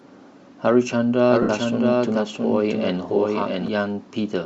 Harichandra Gaston Dutronquoy and Ho Hak Ean Peter